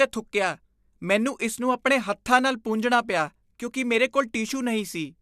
'ਤੇ ਥੁੱਕਿਆ। ਮੈਨੂੰ ਇਸ ਨੂੰ ਆਪਣੇ ਹੱਥਾਂ ਨਾਲ ਪੂੰਝਣਾ ਪਿਆ ਕਿਉਂਕਿ ਮੇਰੇ ਕੋਲ ਟਿਸ਼ੂ ਨਹੀਂ ਸੀ।